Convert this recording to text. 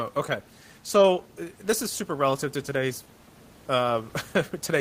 Okay, so uh, this is super relative to today's uh, today's